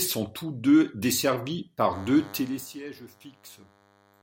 sont tous deux desservis par deux télésièges fixes.